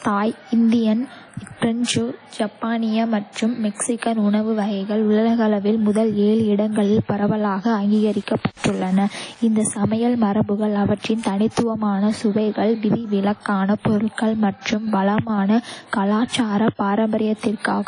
தாய், Indian, French, ஜப்பானிய மற்றும் மெக்சிகன் உணவு வகைகள் உலகளவில் முதல் ஏழு இடங்களில் பரவலாக அங்கீகரிக்கப்பட்டுள்ளன. இந்த சமையல் மரபுகள் அவற்றின் தனித்துவமான சுவைகள், விதிவிலக்கான பொருட்கள் மற்றும் வளமான கலாச்சார பாரம்பரியத்திற்காக